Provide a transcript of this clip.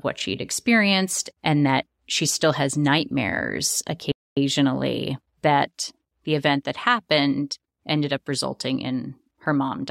what she'd experienced and that she still has nightmares occasionally that the event that happened ended up resulting in her mom